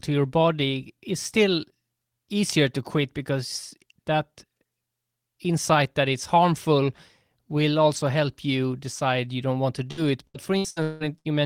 to your body is still easier to quit because that insight that it's harmful will also help you decide you don't want to do it. But for instance, when it, you